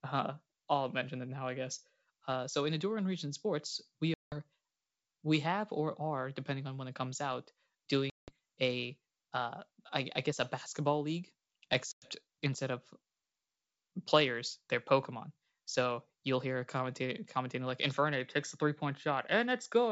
uh, I'll mention it now, I guess. Uh, so in Ahdurin Region Sports, we are, we have or are, depending on when it comes out, doing a, uh, I, I guess a basketball league, except instead of players, they're Pokemon. So you'll hear a commentator commentating like Inferno takes a three point shot and it's good,